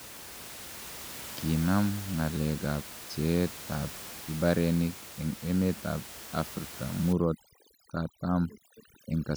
Kinaam ng'aleek ab pcheet ab ibareniik en emet ab Afrika murto katam en